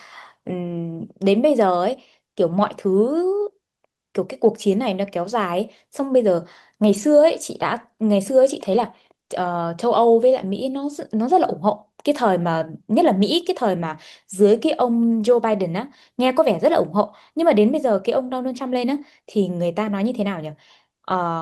ừm, đến bây giờ ấy kiểu mọi thứ kiểu cái cuộc chiến này nó kéo dài ấy. Xong bây giờ ngày xưa ấy chị đã ngày xưa ấy chị thấy là ờ, châu Âu với lại Mỹ nó rất- nó rất là ủng hộ cái thời mà nhất là Mỹ cái thời mà dưới cái ông Joe Biden á nghe có vẻ rất là ủng hộ nhưng mà đến bây giờ cái ông Donald Trump lên á thì người ta nói như thế nào nhỉ Ờ,